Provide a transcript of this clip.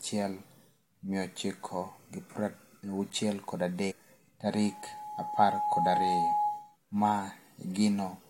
achiel miochiko gi piero auchiel kod adek tarik apar kod ariyo. Ma gino